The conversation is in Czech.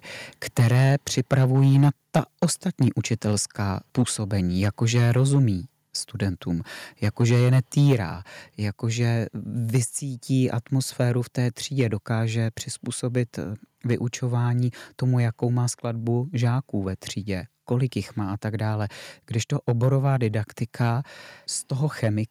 které připravují na ta ostatní učitelská působení, jakože rozumí studentům, jakože je netýrá, jakože vysítí atmosféru v té třídě, dokáže přizpůsobit eh, vyučování tomu, jakou má skladbu žáků ve třídě kolik jich má a tak dále. Když to oborová didaktika z toho chemika